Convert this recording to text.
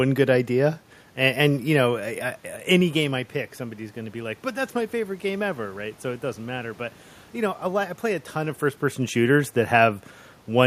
one good idea. And, and you know, I, I, any game I pick, somebody's going to be like, but that's my favorite game ever, right? So it doesn't matter. But, you know, I, I play a ton of first person shooters that have one